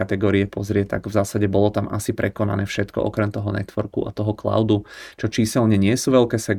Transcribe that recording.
kategórie pozrie, tak v zásade bolo tam asi prekonané všetko, okrem toho networku a toho cloudu, čo číselne nie sú veľké